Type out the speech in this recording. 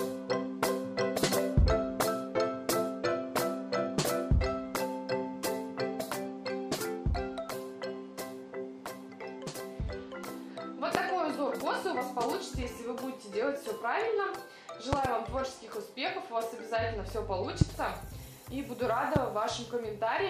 будете делать все правильно. Желаю вам творческих успехов, у вас обязательно все получится. И буду рада вашим комментариям.